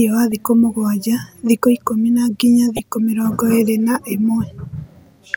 irĩo wa thikũmũgwanja, thikũikũmi na nginya thikũmĩrongo ĩrĩ na na ĩmwe.